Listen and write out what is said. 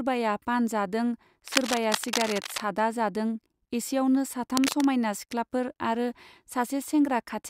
सोरबाया पान जादों सोरबाया सिगारेट सादा जादों एसेयावनो साथाम समायना सिख्लाफोर आरो सासे सेंग्रा